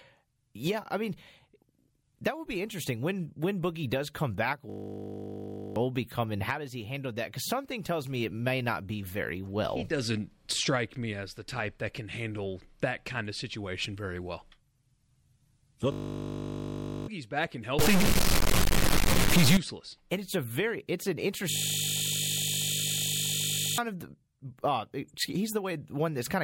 yeah, I mean. That would be interesting. When when Boogie does come back, what role become, and how does he handle that? Because something tells me it may not be very well. He doesn't strike me as the type that can handle that kind of situation very well. Let's Boogie's back and healthy, He's useless. And it's a very it's an interesting kind of the, uh, he's the way one that's kind